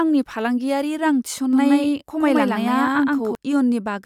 आंनि फालांगियारि रां थिसननाय खमायलांनाया आंखौ इयुननि बागै